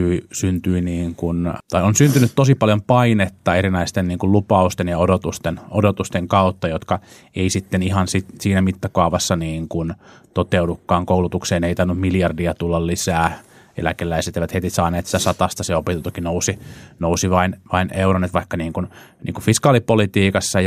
syntyi niin kun tai on syntynyt tosi paljon painetta erinäisten niin kuin lupausten ja odotusten, odotusten kautta, jotka ei sitten ihan sit, siinä mittakaavassa niin kuin toteudukaan. Koulutukseen ei tainnut miljardia tulla lisää eläkeläiset eivät heti saaneet sitä satasta, se opintotuki nousi, nousi vain, vain euron, että vaikka niin kuin, niin kuin fiskaalipolitiikassa